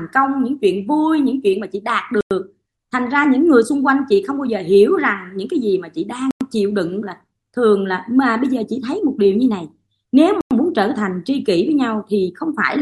công những chuyện vui những chuyện mà chị đạt được thành ra những người xung quanh chị không bao giờ hiểu rằng những cái gì mà chị đang chịu đựng là thường là mà bây giờ chị thấy một điều như này nếu mà muốn trở thành tri kỷ với nhau thì không phải